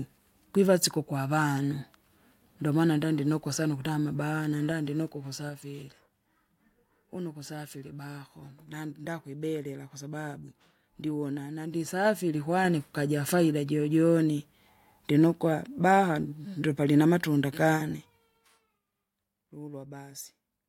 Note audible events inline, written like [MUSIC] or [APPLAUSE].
kwiva siko kwavanu, ndomana ndandinokwa sana ukutama baana ndandinokwa ukusafiri. [NOISE] Une ukusafiri baho na- ndakwibelela kwasabau, ndiwona nandisafiri kwani ukajafaida jojoni, ndinokwa baha ndo palinamatunda kane, [NOISE] lulo abasi.